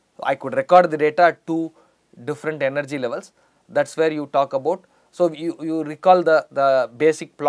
I could record the data at two different energy levels that is where you talk about. So, you, you recall the, the basic